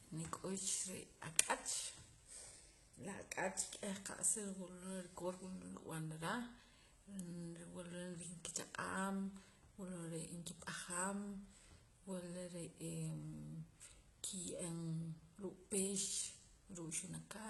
Nik'ux re' ak'ach la ak'ach ke'h qa'sa wula rukoor wula mood nrub'anara wula reh nkichaq'aam wula re' nkip'ajam wula re'ee kiye'eem ruu' pix ruu' xunakat